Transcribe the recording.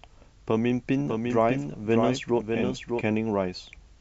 Pemimpin Drive Venus Road and Canning Rise